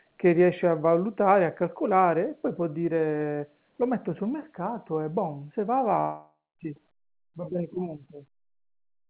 che riesce a valutare, a calcolare, e poi può dire lo metto sul mercato e boom, se va va, va bene comunque.